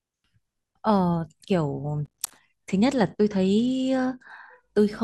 ờ kiểu thứ nhất là tôi thấy tôi